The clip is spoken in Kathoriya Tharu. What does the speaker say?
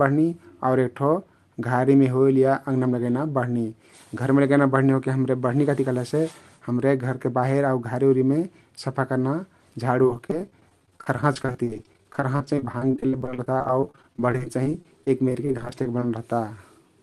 बढ्नी, आउर एक ठो घारीमे होइल या आँग्नामे लगैना बढ्नी । घरमे लगैना बढ्नी ओहके हम्रे बढ्नी कहती कहलेसे हम्रे घरती बाहिर आउ घरीउरीमे सफा कर्ना झाडु ओहके खरहाँच कहती । खरहाँच चाहिं भाँगले बनल रहता आउ बढ्नी चाहिं एक मेरके घाँस लैके बनल रहता ।